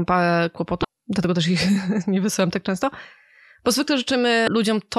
parę kłopotów, dlatego też ich nie wysyłam tak często. Bo zwykle życzymy ludziom to,